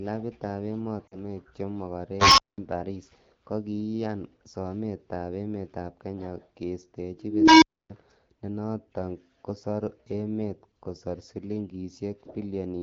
clabitab emotinwek che mogorek Paris, Kokiyaan sometab emetab Kenya kistechi nenoton kosoru emet kosor silingisiek bilionisiek